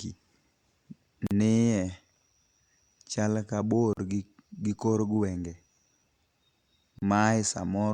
niye chal ka bor gi kor gwenge mae samoro